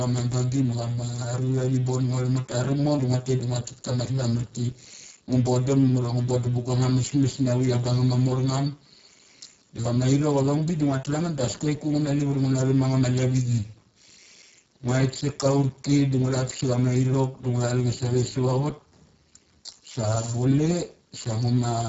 ma bung ai ma arurathi boungo themngeth. Avumngo da ngua tet da nua tet kama slumarki. Ngu bondum ura ngu dondumbu guama amesmesnavi ia abangum ma mornsumio da chama, rokovang bik da ngu tha ngeth das kuaiku ia ngu lavar ngu na thek na chama lavichi. Nguait sa kaurki dangu thup sa chama irok da ngu thal neth save savavat sa chuie sa ngu ma